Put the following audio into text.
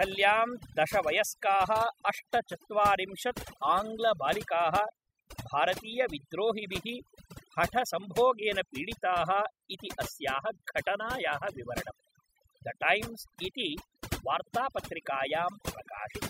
देहल्यां, दश वयस्काः अष्टचत्वारिंशत् आङ्ग्लबालिकाः, भारतीयविद्रोहिभिः हठसंभोगेन पीडिताः इति अस्याः घटनायाः विवरणं, द टैम्स् इति वार्त्तापत्रिकायां प्रकाशितम्।